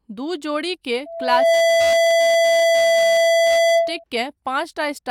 दू जोड़ीके क्लासिक बाँसक लकड़ीसँ बनल चॉपस्टिककेँ पाँचटा